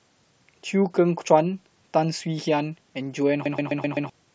Chew Kheng Chuan Tan Swie Hian and Joan